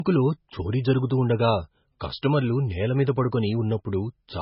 బ్యాంకులో చోరీ జరుగుతూ ఉండగా, కస్టమర్లు నేల మీద పడుకొని ఉన్నప్పుడు,